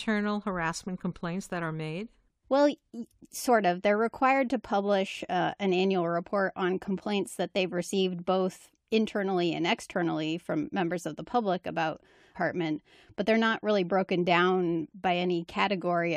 internal harassment complaints that are made? Well, sort of. They're required to publish uh, an annual report on complaints that they've received both internally and externally from members of the public about department, but they're not really broken down by any category